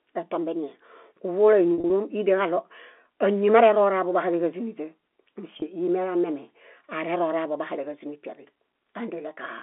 etombenie. Kúḃoolai níġulom ideġaɭo áñi marerooraḃo bahaleġáziniźe. Síimelamimeme arerooraḃo bahaleġázini piaḃi, aindiɭekahaa.